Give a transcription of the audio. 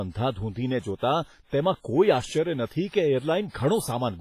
અંધાધૂંધીને જોતાં, તેમાં કોઈ આશ્ચર્ય નથી કે એરલાઇન ઘણો સામાન